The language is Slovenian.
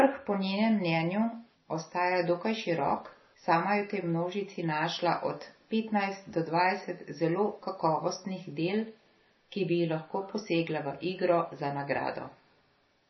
Vrh po njenem mnenju ostaja dokaj širok, sama je v tej množici našla od petnajst do dvajset zelo kakovostnih del, ki bi lahko posegla v igro za nagrado.